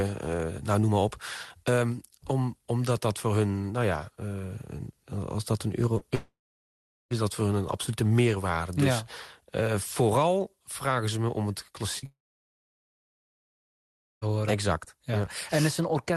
uh, eh, nou noem maar op. Um, om, omdat dat voor hun, nou ja, eh, als dat een Euro is dat voor hun een absolute meerwaarde. Dus eh, vooral vragen ze me om het klassieke horen. Exact. Ja. En is een